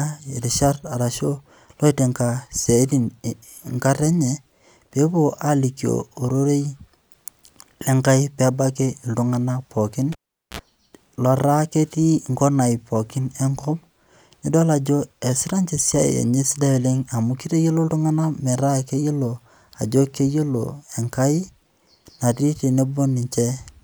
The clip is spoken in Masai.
irishat arashu loitenga isiatin enkata enye peepwo alikio ororei lenkai peebaiki iltung'anak pookin lotaa ketii nkonai pookin enkop. Nidol ajo eesita ninche esiai enye sidai oleng amu kitayiolo iltung'anak metaa keyiolo ajo keyiolo enkai natii tenebo ninche